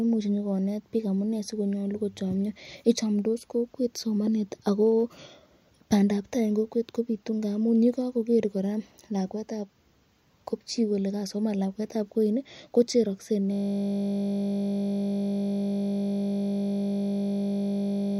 koimuch koraa nyikonet bik amunee ssikonyolu kochamnyo ,ichamdos kokwet somanet ako bandab tai eng